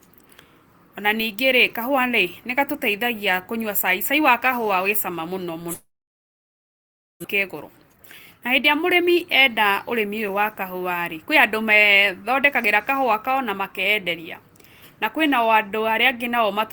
ona ningĩ rĩ kahũa rĩ nĩ gatũteithagia kũnyua cai, cai wa kahũa wĩ cama mũno mũno ke goro, na hĩndĩ ĩrĩa mũrĩmi enda ũrĩmi ũyũ wa kahũa rĩ, kwĩ andũ methondekagĩra kahũa kao na makeyenderia na kwĩna andũ arĩa angĩ nao